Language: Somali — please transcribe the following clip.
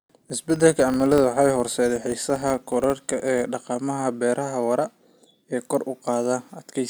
Isbeddelka cimiladu waxay horseedaysaa xiisaha korodhka ee dhaqamada beeraha waara ee kor u qaada adkeysiga.